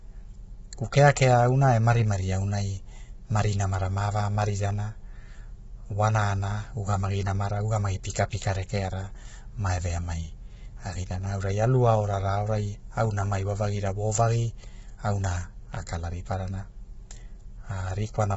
geku keakea auna e marimari aunai,. mari namara ma va marirana, wanana, ugamagi namara ugamagi pikapikara rekeara ma ve veamai, agirana aurai alu aurara aurai au nama iwavagira wovagi, auna, a kula riparana, rikwana